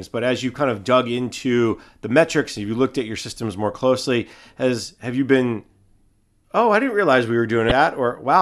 But as you kind of dug into the metrics and you looked at your systems more closely, has have you been? Oh, I didn't realize we were doing that, or wow,